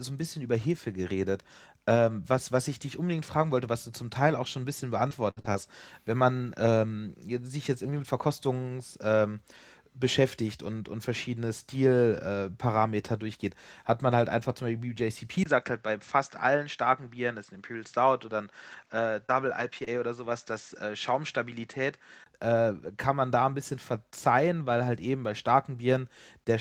so ein bisschen über Hefe geredet ähm, was, was ich dich unbedingt fragen wollte, was du zum Teil auch schon ein bisschen beantwortet hast, wenn man ähm, sich jetzt irgendwie mit Verkostungs ähm, beschäftigt und, und verschiedene Stilparameter äh, durchgeht, hat man halt einfach zum Beispiel BJCP, sagt halt bei fast allen starken Bieren, das ist ein Imperial Stout oder ein äh, Double IPA oder sowas, dass äh, Schaumstabilität äh, kann man da ein bisschen verzeihen, weil halt eben bei starken Bieren der